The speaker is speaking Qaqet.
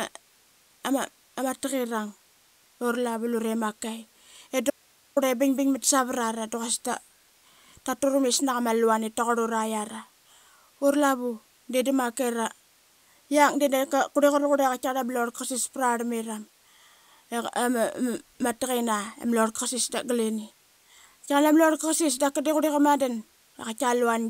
taqirang ura lava luree makai eduqurere ruguree bingningmat savarar daquasik taturamist naqama laun ip taquar uriara. Ura lavu ded, Makai ra i yak deqatiqat dep quereqa ruqura i ama iorlka qasis praramiram iga i yama taqanini i yama lorlka qasis dap gulini qaitaqar nani ama lorka qasis dap qa.